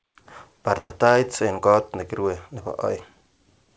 Baar tait eng koot negirue nebo aeng